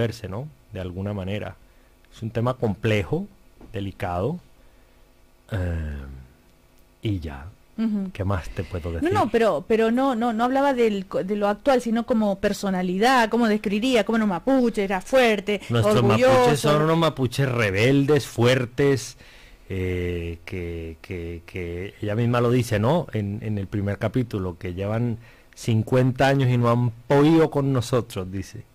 ¿no? De alguna manera. Es un tema complejo, delicado, eh, y ya. ¿Qué más te puedo decir? No, no, pero, pero no, no, no hablaba de lo actual, sino como personalidad, cómo describiría, como los mapuche era fuerte. Nuestros mapuches son unos mapuches rebeldes, fuertes, eh, que, ella misma lo dice, ¿no? En, el primer capítulo, que llevan 50 años y no han podido con nosotros, dice